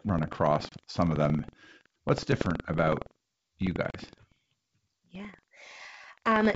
run across some of them. What's different about you guys? Yeah. Um,